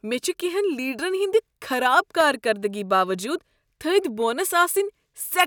مےٚ چھ کٮ۪نٛہن لیڈرن ہنٛد خراب کارکردگی باوجود تھٔدۍ بونس آسٕنۍ